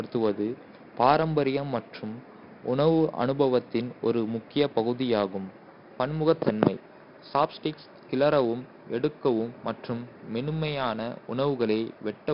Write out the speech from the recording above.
பயன்படுத்துவது பாரம்பரியம் மற்றும் உணவு அனுபவத்தின் ஒரு முக்கிய பகுதியாகும். பன்முகத்தன்மை சாப்ஸ்டிக்ஸ் கிளறவும், எடுக்கவும் மற்றும் மென்மையான உணவுகளை வெட்டவும்